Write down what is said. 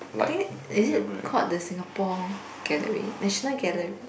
I think is it called the Singapore Gallery National Gallery